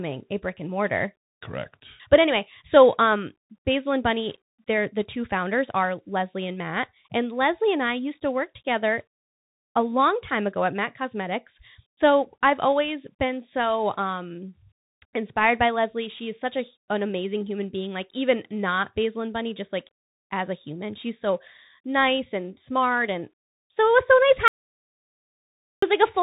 a brick and mortar. Correct. But anyway, so um Basil and Bunny, they're the two founders are Leslie and Matt. And Leslie and I used to work together a long time ago at Mac Cosmetics. So I've always been so um inspired by Leslie. She is such a an amazing human being. Like even not Basil and Bunny, just like as a human. She's so nice and smart and so it was so nice was like a full